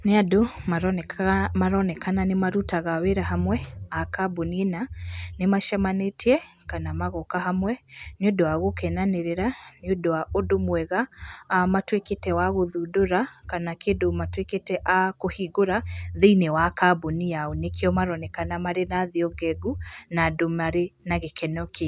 Nĩ andũ maroneka, maronekana nĩ marutaga wĩra hamwe a kambuni ĩna na nĩmacemanĩtie kana magoka hamwe, nĩ ũndũ wa gũkenanĩrĩra nĩ ũndũ wa ũndũ mwega matuĩkĩte a gũthundũra kana kĩndũ matuĩkĩte a kũhingũra thĩinĩ wa kamboni yao. Nĩkĩo maronekana mena thiũ ngengu, na andũ marĩ na gĩkeno